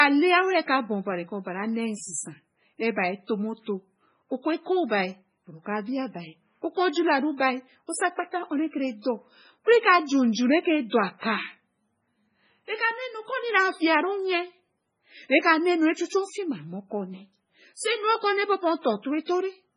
ka lei wer ka ban abar kóó á nei sisen bae bai tóó mó tóó okun kóó bai, okun awai bai okun dularu bai oso kpata u re ke re dor wy re ka jun jun jun re ke dor kaa re ka na nu kóó re ra fia tru yen, re káá na nu re chuchu ofima ma ko ne se nu re